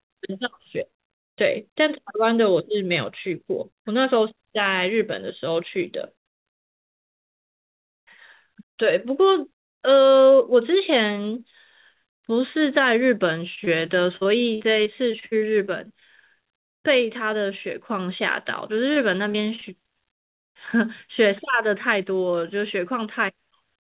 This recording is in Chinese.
水上雪，对，但台湾的我是没有去过。我那时候是在日本的时候去的。对，不过呃，我之前不是在日本学的，所以这一次去日本被它的雪况吓到，就是日本那边雪 雪下的太多了，就雪况太，